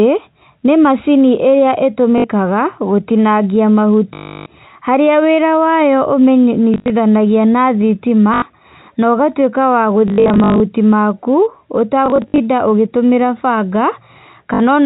nĩ macini ĩrĩa ĩtũmĩkaga gũtinangia mahuti, harĩa wĩra wayo ũmĩnyithanagia na thitima, no ũgatuĩka wa gũthia mahuti maku, ũtagũtinda ũgĩtũmĩra banga, kana ona